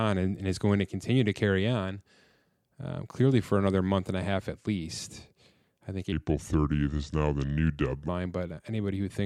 on and, and is going to continue to carry on, uh, clearly for another month and a half at least. I think April 30th is now the new deadline, but anybody who